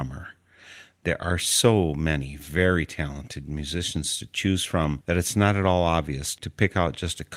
There are so many very talented musicians to choose from that it's not at all obvious to pick out just a